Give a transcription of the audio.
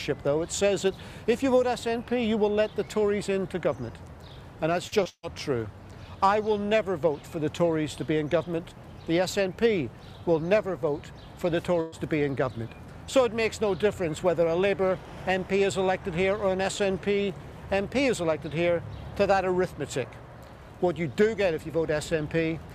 though. It says that if you vote SNP, you will let the Tories into government. And that's just not true. I will never vote for the Tories to be in government. The SNP will never vote for the Tories to be in government. So it makes no difference whether a Labour MP is elected here or an SNP MP is elected here to that arithmetic. What you do get if you vote SNP